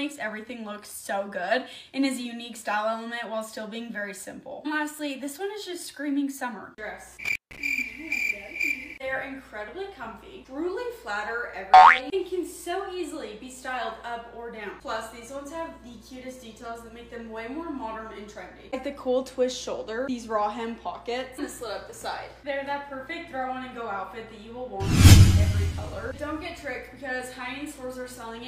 makes everything look looks so good and is a unique style element while still being very simple. And lastly, this one is just screaming summer. Dress. They're incredibly comfy, truly flatter everything, and can so easily be styled up or down. Plus, these ones have the cutest details that make them way more modern and trendy. Like the cool twist shoulder, these raw hem pockets, and slit up the side. They're that perfect throw on and go outfit that you will want. But don't get tricked because Heinz stores are selling